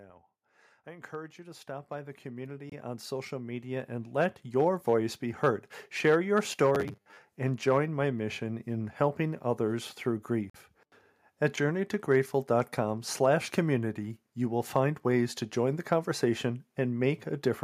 now. I encourage you to stop by the community on social media and let your voice be heard. Share your story and join my mission in helping others through grief. At journeytograteful.com slash community, you will find ways to join the conversation and make a difference